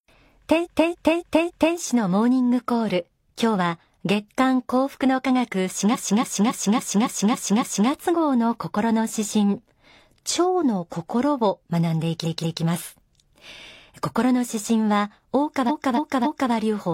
天使のモーニングコール今日は月刊幸福の科学4月号の心の指針腸の心を学んでいきます心の指針は大川隆法